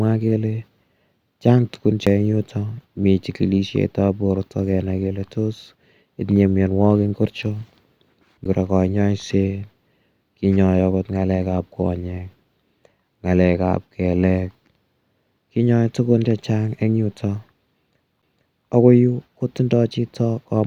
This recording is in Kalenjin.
kele chang' tugun che keyae en yutok, mi chikilidhet ap porto kenai kele tos itinye mianwem ngircho. kora kanyaiset, inyai agot nge ap konyek, ng'alek ap keleek. Kinyai tugun che chabg' eng' yutok. Ako yu ko tindai chito